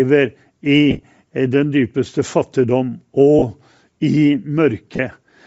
lever i eh, den dypeste fattigdom og i mørket.